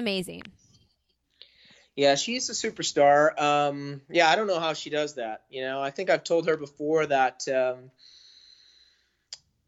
amazing. Yeah, she's a superstar. Um, yeah, I don't know how she does that. You know, I think I've told her before that um,